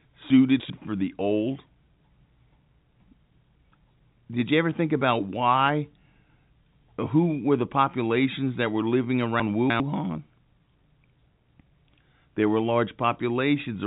suited for the old? Did you ever think about why? Uh, who were the populations that were living around Wuhan? There were large populations